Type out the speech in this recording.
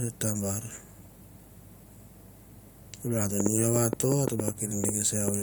tabar va at ba vato uta ba ken se iaui